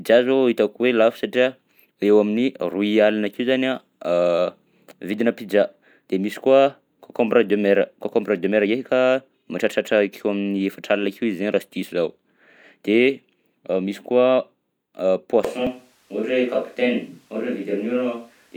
pizza zao hitako hoe lafo satria eo amin'ny roy alina akeo zany a vidinà pizza de misy koa concombre de mer, cocombre de mer ndraika mahatratratra akeo amin'ny efatra alina akeo izy zay raha sy diso zaho de misy koa poisson ohatra hoe capitaine ohatra hoe mividy amin'io ianao a de